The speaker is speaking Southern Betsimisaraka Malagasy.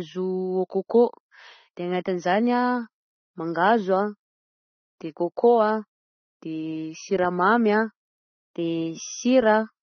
au coco de anatin'izay a, mangazo a, de coco a, de siramamy a, de sira a,